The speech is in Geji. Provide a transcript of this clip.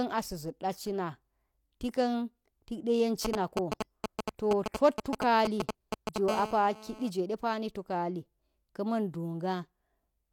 de yen cina ko to tok kalli jo a pa kidijwe de pa ni tukali ka man nduga̱